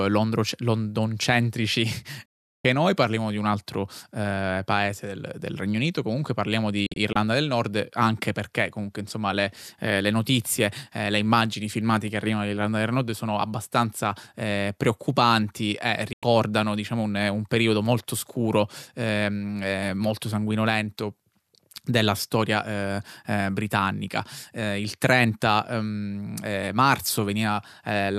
eh, londro- londoncentrici noi. Parliamo di un altro eh, paese del, del, Regno Unito, comunque parliamo di Irlanda del Nord, anche perché comunque insomma le, eh, le notizie, eh, le immagini, filmate che arrivano dall'Irlanda del Nord sono abbastanza eh, preoccupanti e ricordano diciamo, un, un, periodo molto scuro, ehm, eh, molto sanguinolento della storia eh, eh, britannica. Eh, il 30 ehm, eh, marzo veniva eh,